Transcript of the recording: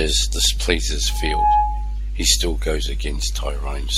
as this pleases Field, he still goes against Tyronne's